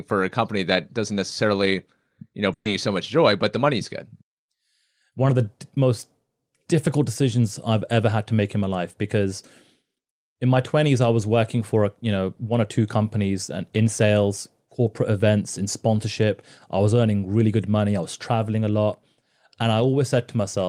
for a company that doesn't necessarily, you know, bring you so much joy, but the money's good? One of the d- most difficult decisions I've ever had to make in my life because in my 20s I was working for a, you know, one or two companies and in sales, corporate events, in sponsorship. I was earning really good money. I was traveling a lot and I always said to myself,